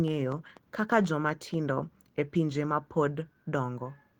ng’eyo kaka joma tindo e pinje ma pod odongo